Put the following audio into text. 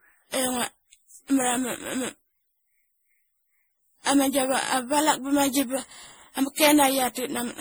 mrama valak i ama kenaqi qiatit namat